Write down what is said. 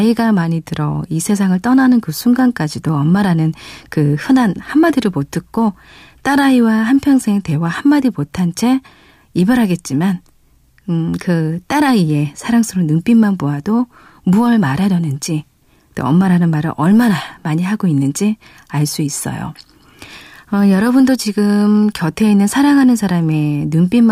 나이가 많이 들어 이 세상을 떠나는 그 순간까지도 엄마라는 그 흔한 한마디를 못 듣고 딸아이와 한평생 대화 한마디 못한 채 이별하겠지만 음, 그 딸아이의 사랑스러운 눈빛만 보아도 무얼 말하려는지 또 엄마라는 말을 얼마나 많이 하고 있는지 알 수 있어요. 어, 여러분도 지금 곁에 있는 사랑하는 사람의 눈빛만